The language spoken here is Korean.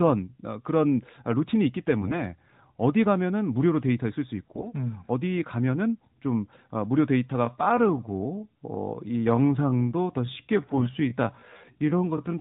어, 그런 루틴이 있기 때문에 어디 가면은 무료로 데이터를 쓸 수 있고 음. 어디 가면은 좀 어, 무료 데이터가 빠르고 어, 이 영상도 더 쉽게 볼 수 있다 이런 것들은